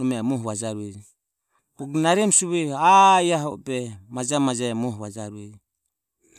nome e muoho vajarueje bogo naremu sivueho ae aho obehe majae maje e muoho vajarue.